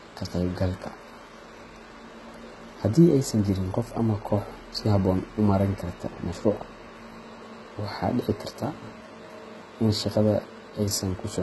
ka qaybgalka. Haddii aysan jirin qof ama koox si habboon u maareyn karta mashruuca, waxaa dhici karta in shaqada aysan ku